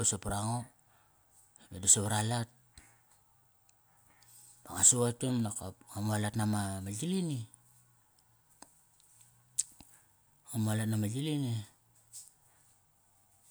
ba saparango. meda savaralat ba nga savotk tam nokop. Nga mualat nama, ma gilini nga mu alat nama gilini.